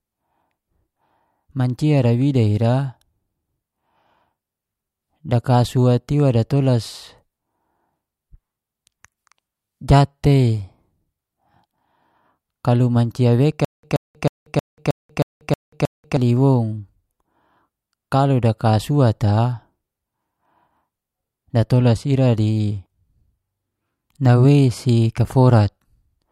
Mancia wida ra ira daka suat iwa datolas jatei, kalau mancia wekan nawali woun. Kalau daka suat a, datolas ira di nawei si kaforat,